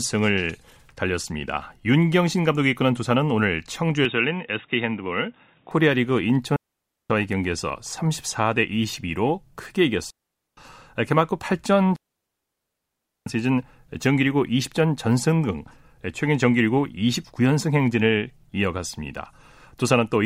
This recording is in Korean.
달렸습니다. 윤경신 감독이 이끄는 두산은 오늘 청주에서 열린 SK 핸드볼 코리아리그 인천 도시공사와의 경기에서 34대 22로 크게 이겼습니다. 개막 후 8전 시즌 정규리그 20전 전승 등 최근 정규리그 29연승 행진을 이어갔습니다. 두산은 또